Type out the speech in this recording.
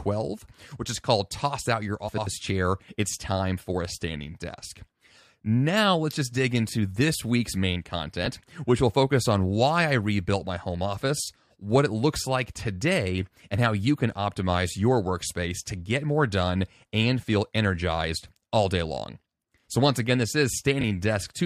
which is called Toss Out Your Office Chair. It's time for a standing desk. Now, let's just dig into this week's main content, which will focus on why I rebuilt my home office, what it looks like today, and how you can optimize your workspace to get more done and feel energized all day long. So, once again, this is Standing Desk